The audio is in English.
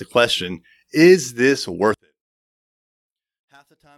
the question is this worth it? Half the time